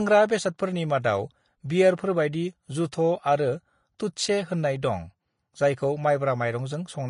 "लोंग्रा बेसादफोरनि मादाव बियेरफोरबादि जुथ' आरो थुत्से होननाय दं, जायखौ माइब्रा माइरंजों संनाय